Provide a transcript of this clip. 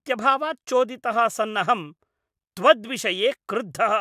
चोदितः सन्नहं त्वद्विषये कुद्धः